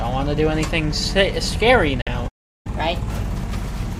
Don't want to do anything scary now, right?